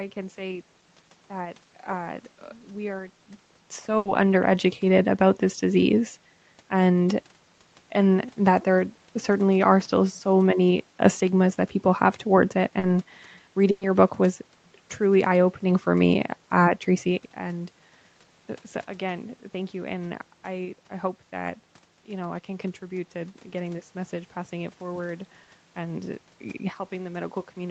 can say that uh, we are so undereducated about this disease and and that there certainly are still so many uh, stigmas that people have towards it and reading your book was truly eye-opening for me uh, tracie and uh, so again thank you and i i hope that you know i can contribute to getting this message passing it forward and uh, helping the medical community